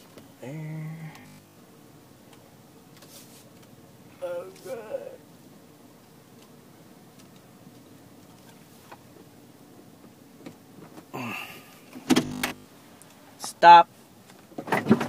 stop. Hey,